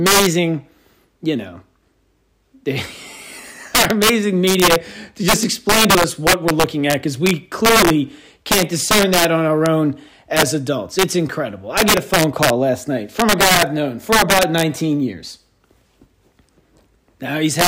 amazing, you know. our amazing media to just explain to us what we're looking at because we clearly can't discern that on our own as adults. It's incredible. I get a phone call last night from a guy I've known for about 19 years. Now he's had